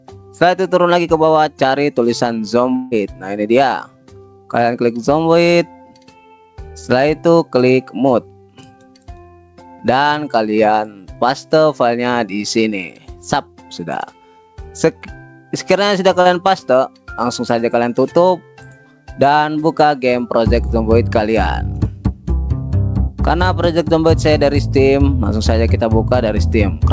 setelah itu turun lagi ke bawah cari tulisan zomboid nah ini dia kalian klik zomboid setelah itu klik mode dan kalian paste filenya di sini sap sudah Sek sekiranya sudah kalian paste langsung saja kalian tutup dan buka game Project Zomboid kalian karena Project Zomboid saya dari Steam langsung saja kita buka dari Steam